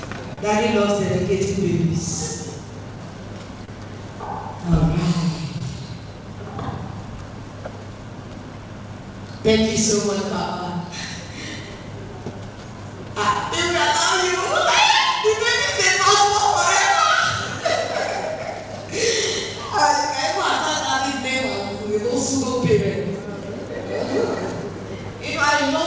Daddy loves dedicating babies. Alright. Thank you so much, Papa.